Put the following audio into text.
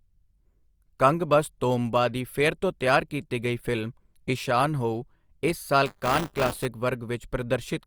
ਕੰਗਬਸ ਤੋਮਬਾ ਦੀ ਫਿਰ ਤੋਂ ਤਿਆਰ ਕੀਤੀ ਗਈ ਫਿਲਮ ਇਸ਼ਾਨਹੋਉ, ਇਸ ਸਾਲ ਕਾਨ ਕਲਾਸਿਕ ਵਰਗ ਵਿੱਚ ਪ੍ਰਦਰਸ਼ਿਤ